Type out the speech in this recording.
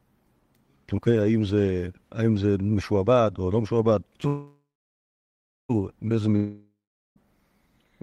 אוקיי, האם זה, האם זה משועבד או לא משועבד? בקיצור, באיזה מידה